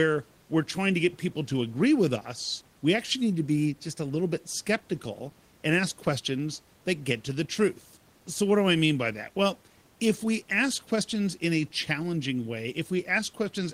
where we're trying to get people to agree with us, we actually need to be just a little bit skeptical and ask questions that get to the truth. So, what do I mean by that? Well, if we ask questions in a challenging way, if we ask questions